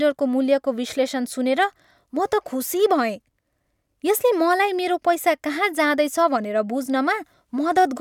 मूल्यको विश्लेषण सुनेर म त खुसी भएँ। यसले मलाई मेरो पैसा कहाँ जाँदैछ भनेर बुझ्नमा मद्दत